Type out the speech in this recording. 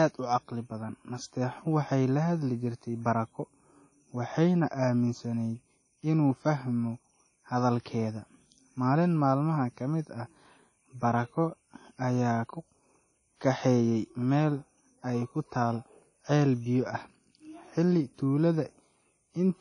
u caqli badan. Nasteexo waxay la hadli jirtay Barako, waxayna aaminsaneyd in uu fahmo hadalkeeda. Maalin maalmaha ka mid ah, Barako ayaa u kaxeeyey meel ay ku taal ceel biyo ah, xilli tuulada